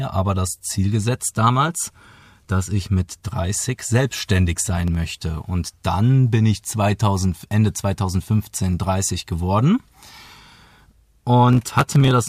aber das Ziel gesetzt damals, dass ich mit 30 selbstständig sein möchte. Und dann bin ich 2000, Ende 2015 30 geworden und hatte mir das